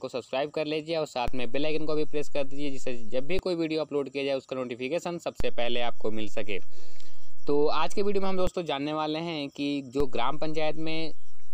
को सब्सक्राइब कर लीजिए और साथ में बेल आइकन को भी प्रेस कर दीजिए जिससे जब भी कोई वीडियो अपलोड किया जाए उसका नोटिफिकेशन सबसे पहले आपको मिल सके तो आज के वीडियो में हम दोस्तों जानने वाले हैं कि जो ग्राम पंचायत में